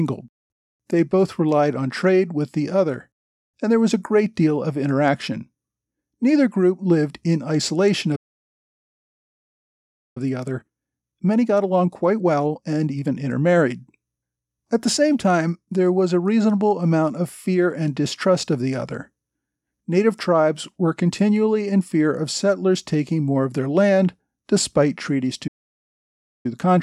They both relied on trade with the other, and there was a great deal of interaction. Neither group lived in isolation of the other. Many got along quite well and even intermarried. At the same time, there was a reasonable amount of fear and distrust of the other. Native tribes were continually in fear of settlers taking more of their land, despite treaties to the